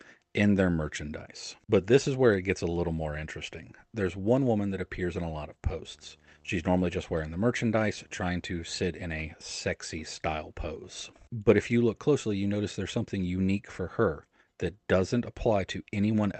in their merchandise. But this is where it gets a little more interesting. There's one woman that appears in a lot of posts. She's normally just wearing the merchandise, trying to sit in a sexy style pose. But if you look closely, you notice there's something unique for her that doesn't apply to anyone